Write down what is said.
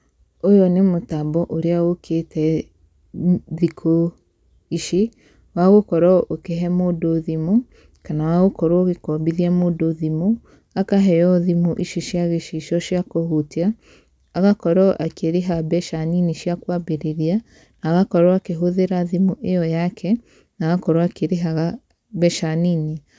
Ũyũ nĩ mũtambo ũrĩa ũkĩte thikũ ici wagũkorwo ũkĩhe mũndũ thimũ kana wagũkorwo ũgĩkobithia mũndũ thimũ akaheo thimũ ici cia gĩcicio ciakũhutia agakorwo akĩrĩha mbeca nini cia kwambĩrĩria, agakorwo akĩhũthĩra thimũ ĩyo yake, na agakorwo agĩkĩrĩha mbeca nini,